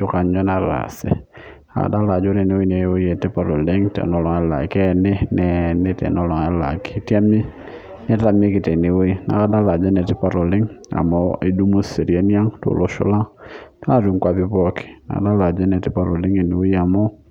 kainyoo nalo aasie. Adol ajo ore tenewueji naa eweji etipat oleng te iltungani laa keeni ,netii lelo naa ketemi. Netamieki teineweji, naaku adol ajo enetipat oleng amu edum eseriani to losho lang naa to nkuapi pooki naaku idol ajo netipat oleng eneweji amu